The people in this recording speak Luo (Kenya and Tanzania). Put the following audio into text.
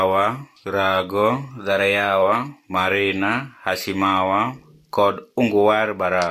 Rago, Zareyawa, Marina, Hashimawa, kod Unguwar Barau,